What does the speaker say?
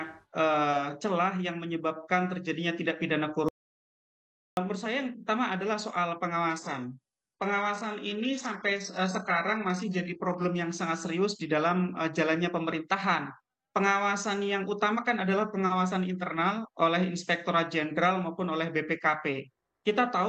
Eh, celah yang menyebabkan terjadinya tidak pidana korupsi. menurut saya yang pertama adalah soal pengawasan. Pengawasan ini sampai eh, sekarang masih jadi problem yang sangat serius di dalam jalannya pemerintahan. Pengawasan yang utama kan adalah pengawasan internal oleh Inspektorat Jenderal maupun oleh BPKP kita tahu